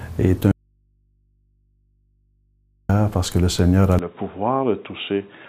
est un Seigneur, parce que le Seigneur a le pouvoir de toucher